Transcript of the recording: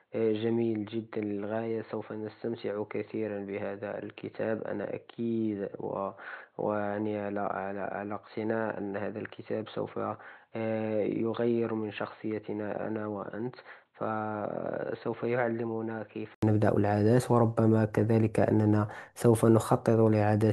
آه، جميل جدا للغاية سوف نستمتع كثيرا بهذا الكتاب أنا أكيد و... ويعني على على على اقتناع أن هذا الكتاب سوف آه، يغير من شخصيتنا أنا وأنت فسوف يعلمنا كيف نبدأ العادات وربما كذلك أننا سوف نخطط لعادات